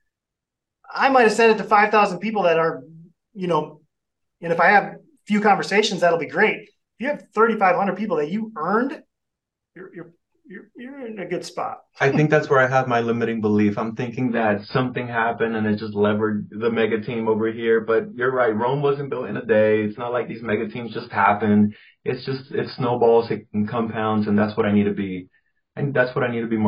I might have sent it to 5,000 people that are, you know, and if I have few conversations, that'll be great. If you have 3,500 people that you earned, you're, you're you're, you're in a good spot. I think that's where I have my limiting belief. I'm thinking that something happened and it just levered the mega team over here. But you're right. Rome wasn't built in a day. It's not like these mega teams just happened. It's just, it snowballs, it compounds. And that's what I need to be. And that's what I need to be more